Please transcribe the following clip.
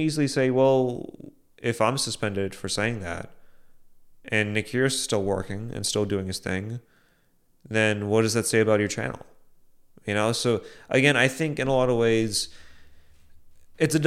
easily say, well, if I'm suspended for saying that, and Nick is still working and still doing his thing, then what does that say about your channel? You know, so again, I think in a lot of ways, it's a